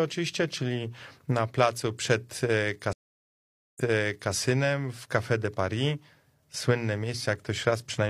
oczywiście, czyli na placu przed e, kasynem w Café de Paris, słynne miejsce, jak ktoś raz przynajmniej